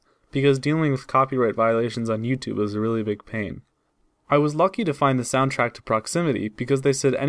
because dealing with copyright violations on YouTube is a really big pain. I was lucky to find the soundtrack to Proximity because they said